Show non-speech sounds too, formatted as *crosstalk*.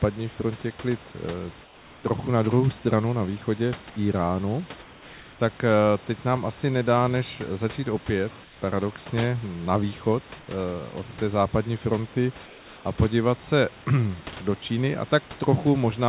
západní frontě klid, eh, trochu na druhou stranu, na východě, v Iránu, tak eh, teď nám asi nedá, než začít opět, paradoxně, na východ eh, od té západní fronty a podívat se *clears throat* do Číny a tak trochu možná